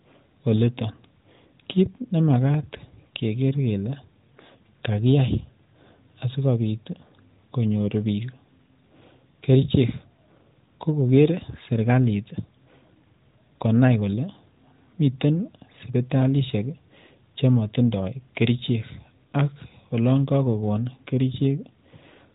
oliton kit nemakat keker kele kakiyai asikopit konyor biik kerichek ko koker serikalit akonai kole miten sipitalisiek chemotindoo kerichek ak olon kokokon kerichek